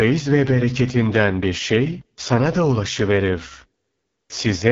feyiz ve bereketinden bir şey sana da ulaşı verir. Size